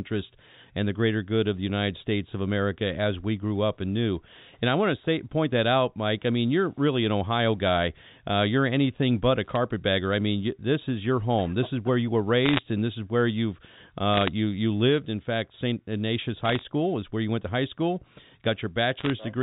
interest and the greater good of the United States of America as we grew up and knew. And I want to say point that out, Mike. I mean, you're really an Ohio guy. Uh, you're anything but a carpetbagger. I mean, you, this is your home. This is where you were raised, and this is where you've uh, you you lived. In fact, St. Ignatius High School is where you went to high school. Got your bachelor's degree